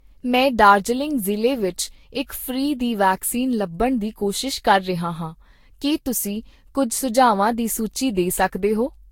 ਮੈਂ ਦਾਰਜੀਲਿੰਗ ਜ਼ਿਲ੍ਹੇ ਵਿੱਚ ਇੱਕ ਫ੍ਰੀ ਦੀ ਵੈਕਸੀਨ ਲੱਭਣ ਦੀ ਕੋਸ਼ਿਸ਼ ਕਰ ਰਿਹਾ ਹਾਂ, ਕੀ ਤੁਸੀਂ ਕੁੱਝ ਸੁਝਾਵਾਂ ਦੀ ਸੂਚੀ ਦੇ ਸਕਦੇ ਹੋ?